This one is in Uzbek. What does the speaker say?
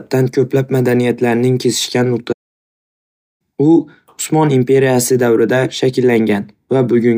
jihatdan ko'plab madaniyatlarning kesishgan nuqtasida U Usmon imperiyasi davrida shakllangan va bugungi